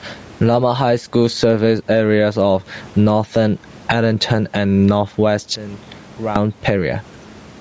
Lamar High School serves areas of Northern Arlington and Northwestern Grand Prairie.